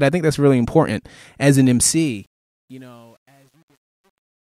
i think that's really important as an mc you know as you get older